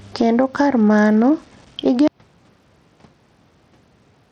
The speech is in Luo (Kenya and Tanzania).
Kendo kar mano, igeno